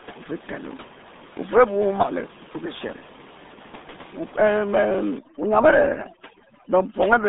o’fe ke lo, wufuon abu we’ omale bu be shere ehn ehn wu yiam a’re be puong abeh